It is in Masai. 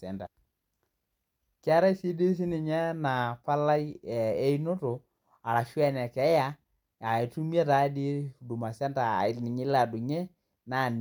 centre